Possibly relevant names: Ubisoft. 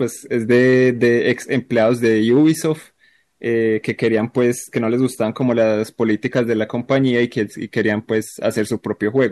pues es de, de ex empleados de Ubisoft eh, que querían pues, que no les gustaban como las políticas de la compañía y que y querían pues hacer su propio juego.